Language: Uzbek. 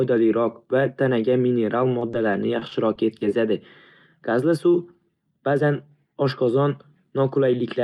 foydaliroq va tanaga mineral moddalarni yaxshiroq etkazadi. Gazli suv ba'zan oshqozon noqulayliklarini